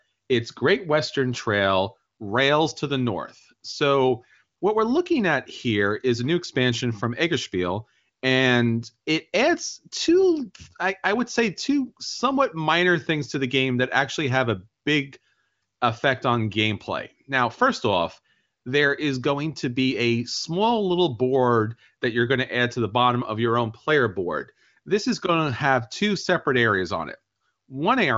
It's Great Western Trail Rails to the North. So what we're looking at here is a new expansion mm-hmm. from Eggertspiele, and it adds two, I, I would say, two somewhat minor things to the game that actually have a big effect on gameplay. Now, first off, there is going to be a small little board that you're going to add to the bottom of your own player board. This is going to have two separate areas on it. One